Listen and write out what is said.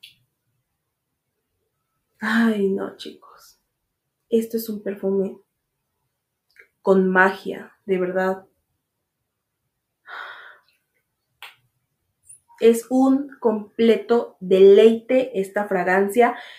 Ay, no, chicos. Esto es un perfume con magia, de verdad. Es un completo deleite esta fragancia.